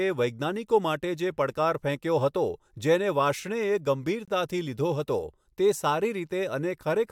વૈજ્ઞાનિકો માટે જે પડકાર ફેંક્યો હતો જેને વાર્ષ્ણેયે ગંભીરતાથી લીધો હતો તે સારી રીતે અને